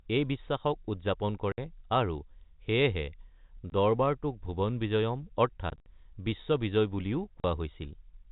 এই বিশ্বাসক উদযাপন কৰে আৰু সেয়েহে দৰবাৰটোক ভুৱন বিজয়ম অৰ্থাৎ বিশ্ব বিজয় বুলিও কোৱা হৈছিল।